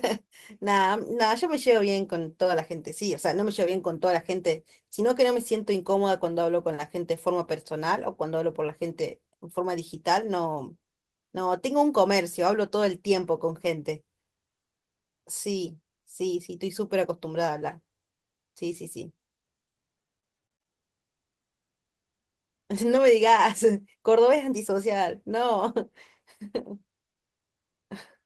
nada, nada, yo me llevo bien con toda la gente, sí, o sea, no me llevo bien con toda la gente, sino que no me siento incómoda cuando hablo con la gente de forma personal o cuando hablo por la gente en forma digital, no, no, tengo un comercio, hablo todo el tiempo con gente, sí, sí, sí, estoy súper acostumbrada a hablar, sí, sí, sí, no me digas, cordobés antisocial, no,